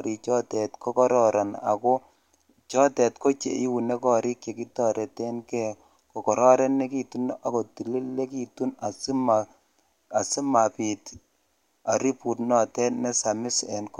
korichotet ko kororon ak ko chotet ko cheiune korik che kitoreteng'e ko kororonekitun ak kotililekitun asimabiit oribut noton nesamis en